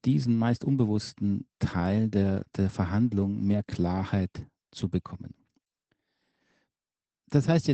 diesen meist unbewussten Teil der, der Verhandlung mehr Klarheit zu bekommen. Das heißt